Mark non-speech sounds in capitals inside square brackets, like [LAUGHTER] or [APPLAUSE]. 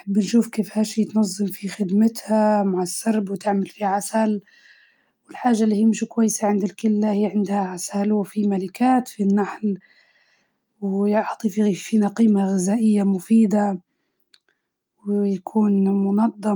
نحب نشوفها كيف بتنظم خدمتها مع السرب، وكيف تدير العسل متاحها، وكيف تطير، حتى يعجبني شكلها ولونها أصفر بالأسود مميز جدًا، كيف كيف [HESITATION] تشم رائحة الزهور